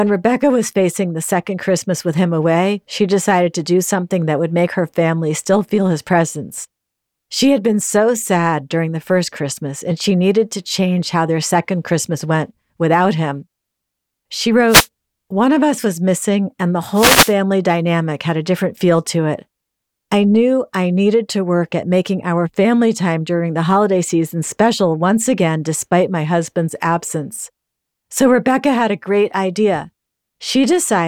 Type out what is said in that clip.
Rebecca was facing the second Christmas with him away, she decided to do something that would make her family still feel his presence. She had been so sad during the first Christmas, and she needed to change how their second Christmas went without him. She wrote, One of us was missing, and the whole family dynamic had a different feel to it. I knew I needed to work at making our family time during the holiday season special once again, despite my husband's absence. So Rebecca had a great idea. She decided